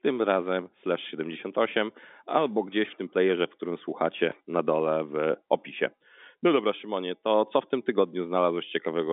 tym razem slash 78, albo gdzieś w tym playerze, w którym słuchacie, na dole w opisie. No dobra, Szymonie, to co w tym tygodniu znalazłeś ciekawego,